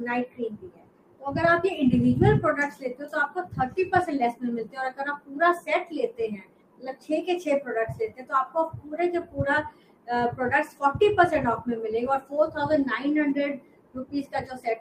night cream भी है तो अगर आप ये इंडिविजुअल प्रोडक्ट्स लेते हो तो आपको थर्टी परसेंट लेस में मिलते हैं और अगर आप पूरा सेट लेते हैं मतलब छः के छः प्रोडक्ट्स लेते हैं तो आपको पूरे के पूरा प्रोडक्ट्स फोर्टी परसेंट ऑफ में मिलेगा और four thousand nine hundred rupees का जो सेट